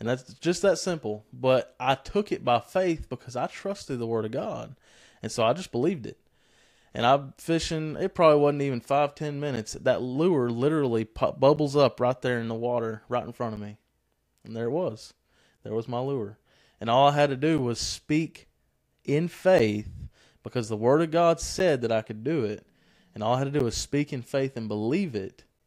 And that's just that simple. But I took it by faith because I trusted the word of God. And so I just believed it. And I'm fishing, it probably wasn't even five, ten minutes. That lure literally pop, bubbles up right there in the water, right in front of me. And there it was. There was my lure. And all I had to do was speak in faith because the Word of God said that I could do it. And all I had to do was speak in faith and believe it.